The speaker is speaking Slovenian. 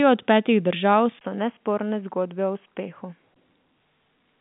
od petih držav so nesporne zgodbe o uspehu.